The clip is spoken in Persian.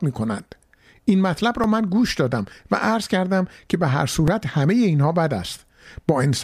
می کنند این مطلب را من گوش دادم و عرض کردم که به هر صورت همه اینها بد است با انصاف